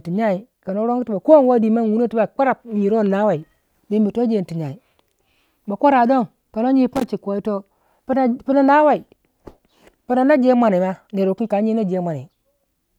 tu jyai kana ma ronge dima nwunuwai tibak kwarap nya do bembe toh jeni tu jyai ba kwara don kano jyipin chika ko yito pino nawai pina na jei mwane ma nerwukange ka jyi na je mwane